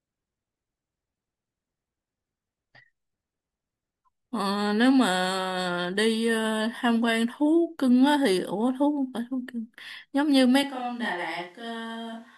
Ờ, nếu mà đi ờ, tham quan thú cưng á thì ủa thú không phải thú cưng giống như mấy con Đà Lạt ờ,